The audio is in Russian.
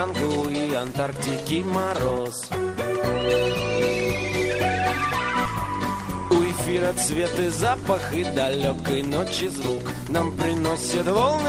и Антарктики мороз Мороз эфира цвет и запах И далекой ночи звук Нам приносят волны